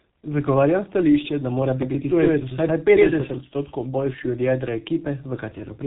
Zagovarjam stališče, da mora biti tujec vsaj petdeset odstotkov boljši od jedra ekipe, v katero